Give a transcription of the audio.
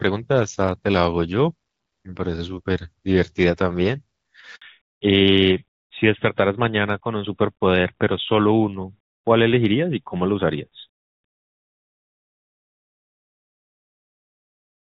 pregunta. Esta te la hago yo. Me parece súper divertida también. Eh, si despertaras mañana con un superpoder, pero solo uno, ¿cuál elegirías y cómo lo usarías?